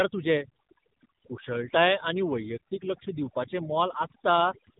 तुजे ! कुशळटाय आनी वैयक्तीक लक्ष दिवपाचें मोल आसता